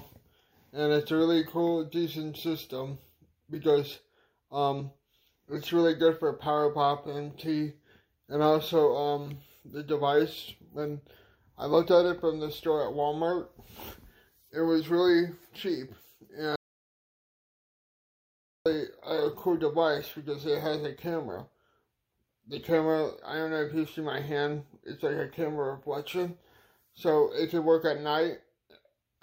and it's a really cool decent system because um it's really good for power pop and tea and also um the device when I looked at it from the store at Walmart it was really cheap and really a cool device because it has a camera the camera i don't know if you see my hand it's like a camera reflection so it can work at night